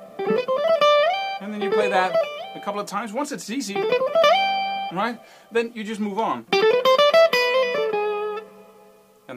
And then you play that a couple of times. Once it's easy, right? Then you just move on. And